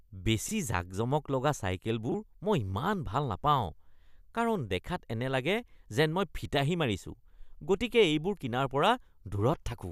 বেছি জাকজমক লগা চাইকেলবোৰ মই ইমান ভাল নাপাওঁ কাৰণ দেখাত এনে লাগে যেন মই ফিতাহি মাৰিছোঁ গতিকে এইবোৰ কিনাৰ পৰা দূৰত থাকোঁ।